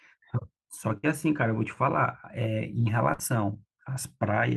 Só que assim, cara, eu vou te falar, é, em relação às praias